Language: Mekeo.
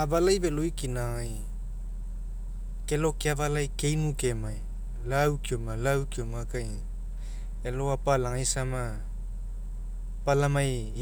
afalai feloi kinagai kelao keafalai keinu kemai lau keoma kai lau keoma kai elao apalagai samagai apalamai